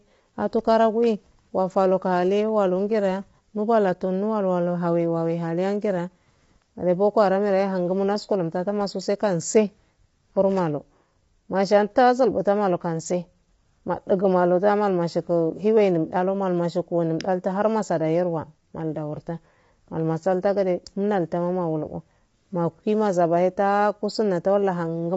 wato karaguye wafukalae mubola tonu wallu holuwa hangenya ani boko haram da we hadan ngur nasuro lanta tamasu seka nse boro malo mashanta zuibutama lokanse madusu maloda malomashigu hiwenun tama lumanshugu talu harmasar no wa yerwa man dawarta ma masanta gadi inalta mama worogu ma fimazabayeta kusuhan wallahan